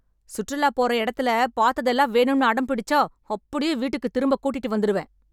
சுற்றுலாப் போற எடத்துல பாத்ததெல்லாம் வேணும்னு அடம் பிடிச்சா அப்படியே வீட்டுக்குத் திரும்ப கூட்டிட்டு வந்துருவேன்.